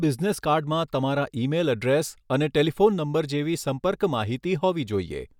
Business કાર્ડમાં તમારા email address અને ટેલિફોન નંબર જેવી સંપર્ક માહિતી હોવી જોઇએ.